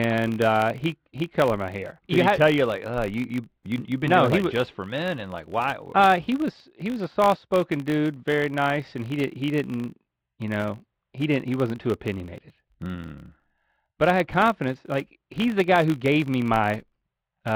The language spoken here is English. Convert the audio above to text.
and uh, he he colored my hair. Did you he had, tell you like, uh, you you you you've been no, doing like w- just for men and like why? Uh, he was he was a soft spoken dude, very nice, and he did he didn't you know he didn't he wasn't too opinionated. Mm. But I had confidence. Like he's the guy who gave me my